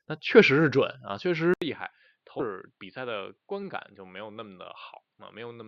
那确实是准啊，确实是厉害，投是比赛的观感就没有那么的好。啊，没有那